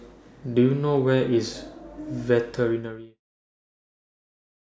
Do YOU know Where IS Veterinary Public Health Centre